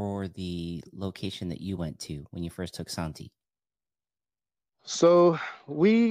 or the location that you went to when you first took Santi? So we